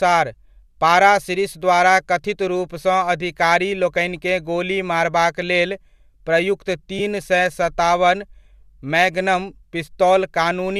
अनुसार, पारासिरिस द्वारा कथित रूपसँ अधिकारी लोकनिकेँ गोली मारबाक लेल प्रयुक्त तीन सए सताबन मैग्नम पिस्तौल कानूनी